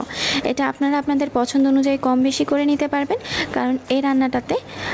এটা আপনারা আপনাদের পছন্দ অনুযায়ী কম বেশি করে নিতে পারবেন কারণ এই রান্নাটাতে